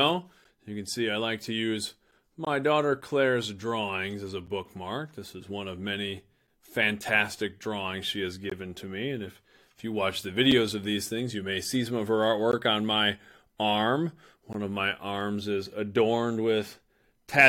you can see I like to use my daughter Claire's drawings as a bookmark. This is one of many fantastic drawings she has given to me, and if, if you watch the videos of these things, you may see some of her artwork on my arm. One of my arms is adorned with